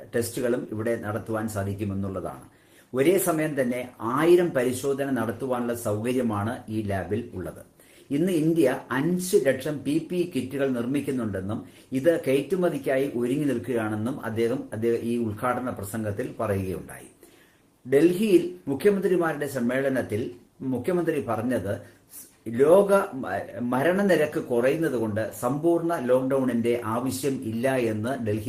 ടെസ്റ്റുകളും ഇവിടെ നടത്തുവാൻ സാധിക്കുമെന്നുള്ളതാണ് ഒരേ സമയം തന്നെ ആയിരം പരിശോധന നടത്തുവാനുള്ള സൌകര്യമാണ് ഈ ലാബിൽ ഉള്ളത് ഇന്ന് ഇന്ത്യ അഞ്ച് ലക്ഷം പി പി കിറ്റുകൾ നിർമ്മിക്കുന്നുണ്ടെന്നും ഇത് കയറ്റുമതിക്കായി ഒരുങ്ങി നിൽക്കുകയാണെന്നും അദ്ദേഹം ഈ ഉദ്ഘാടന പ്രസംഗത്തിൽ പറയുകയുണ്ടായി ഡൽഹിയിൽ മുഖ്യമന്ത്രിമാരുടെ സമ്മേളനത്തിൽ മുഖ്യമന്ത്രി പറഞ്ഞത് ലോക മരണനിരക്ക് കുറയുന്നതുകൊണ്ട് സമ്പൂർണ്ണ ലോക്ഡൌണിന്റെ ആവശ്യം ഇല്ല എന്ന് ഡൽഹി